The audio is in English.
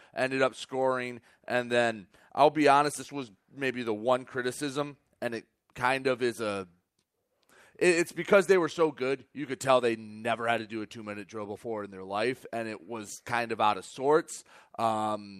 ended up scoring, and then I'll be honest, this was maybe the one criticism, and it kind of is a it's because they were so good. You could tell they never had to do a two minute drill before in their life, and it was kind of out of sorts, um,